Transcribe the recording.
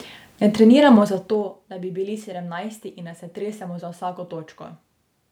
Ne treniramo zato, da bi bili sedemnajsti in da se tresemo za vsako točko.